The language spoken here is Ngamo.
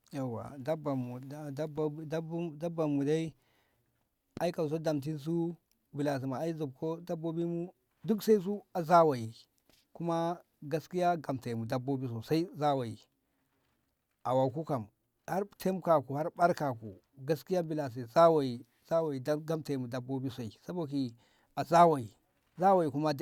yauwa dabbanmu dabb- dabbu dabbu dabban mu dai ai kauso adamtensu nzuni milase dukcensu a zawayi kuma gaskiya gamte mu dabbobi sosai zawayi awaku kam har temkaku har ɓerkaku gaskiya milase zawayi zawayi damtemu dabbobi shai saboki a zawayi zawayi kuma